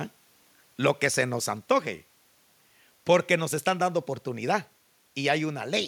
Lo que se nos antoje. Porque nos están dando oportunidad y hay una ley.